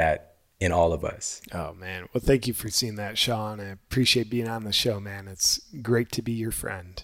that in all of us. Oh man. Well, thank you for seeing that, Shawn. I appreciate being on the show, man. It's great to be your friend.